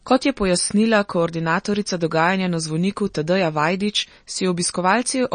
Kot je pojasnila koordinatorica dogajanja na zvoniku Tadeja Vajdič, si obiskovalci